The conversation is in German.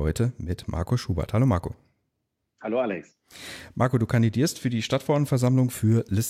heute mit Marco Schubert. Hallo Marco. Hallo Alex. Marco, du kandidierst für die Stadtverordnetenversammlung für